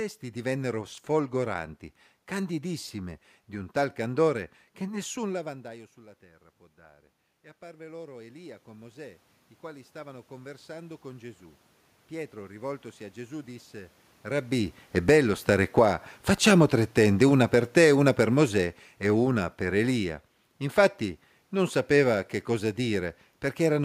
vesti divennero sfolgoranti, candidissime, di un tal candore che nessun lavandaio sulla terra può dare. E apparve loro Elia con Mosè, i quali stavano conversando con Gesù. Pietro, rivoltosi a Gesù, disse Rabbi, è bello stare qua, facciamo tre tende, una per te, una per Mosè e una per Elia. Infatti, non sapeva che cosa dire, perché erano